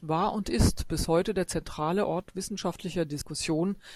war und ist bis heute der zentrale Ort wissenschaftlicher Diskussion